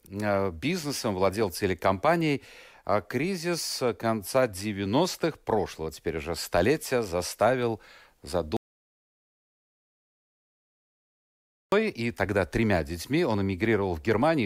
э, бизнесом, владел телекомпанией, а кризис конца 90-х, прошлого теперь уже столетия, заставил задуматься женой и тогда тремя детьми он эмигрировал в Германию